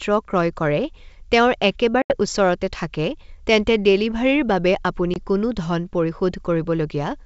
ক্ৰয় কৰে তেওঁৰ একেবাৰে ওচৰতে থাকে, তেন্তে ডেলিভাৰীৰ বাবে আপুনি কোনো ধন পৰিশোধ কৰিবলগীয়া